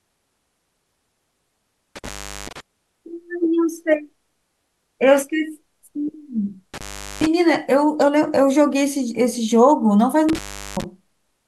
Ai, Eu sei. Eu esqueci. Menina, eu, eu, lem- eu joguei esse, esse jogo não faz